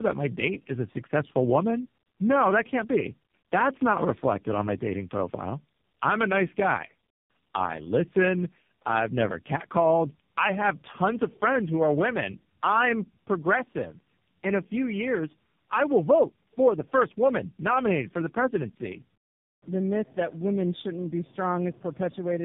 that my date is a successful woman? No, that can't be. That's not reflected on my dating profile. I'm a nice guy. I listen. I've never catcalled. I have tons of friends who are women. I'm progressive. In a few years, I will vote for the first woman nominated for the presidency. The myth that women shouldn't be strong is perpetuated